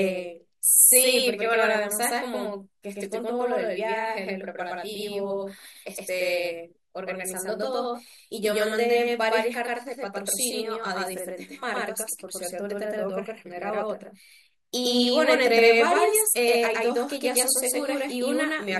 sí, porque bueno, además sabes como que estoy con todo lo del viaje, los preparativos, este, organizando todo. Y yo mandé varias cartas de patrocinio a diferentes marcas, que por cierto ahorita le tengo que responder a otra. Y bueno, entre varias, eh, hay dos que ya son seguras y una me